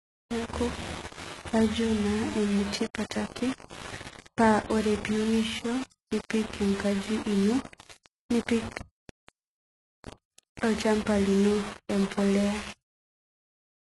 naa kajo ake enetipat ake paa teneunisho nipik enkaji ino nipik olchamba lino empoleya